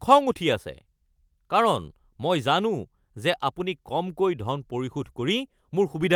খং উঠি আছে কাৰণ মই জানো যে আপুনি কমকৈ ধন পৰিশোধ কৰি মোৰ সুবিধা